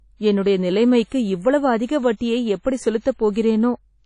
என்னுடைய நிலைமைக்கு இவ்வளவு அதிக வட்டியை எப்படி செலுத்தபோகிறேனோ!